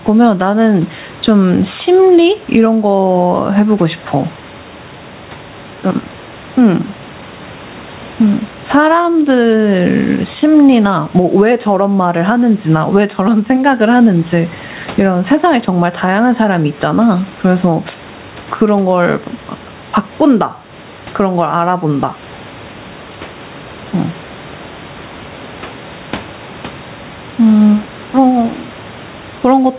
바꾸면 나는 좀 심리? 이런 거 해보고 싶어. 좀, 응. 음, 사람들 심리나 뭐 왜 저런 말을 하는지나 왜 저런 생각을 하는지 이런 세상에 정말 다양한 사람이 있잖아. 그래서 그런 걸 바꾼다. 그런 걸 알아본다. 음, 음, 그런, 그런 것도